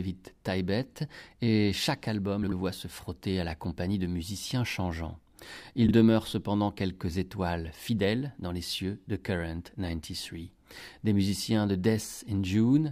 David Tybett, et chaque album le voit se frotter à la compagnie de musiciens changeants. Il demeure cependant quelques étoiles fidèles dans les cieux de Current 93. Des musiciens de Death in June,